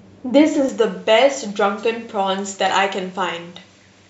this is the best Drunken Prawns that I can find